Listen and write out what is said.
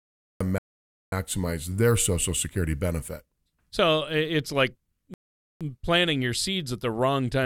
help them maximize their Social Security benefit. So it's like planting your seeds at the wrong time